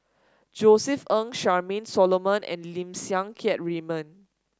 Josef Ng Charmaine Solomon and Lim Siang Keat Raymond